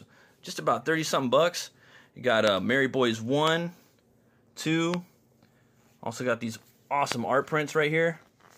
just about 30 something bucks. You got uh, Mary Boys 1, 2. Also got these awesome art prints right here.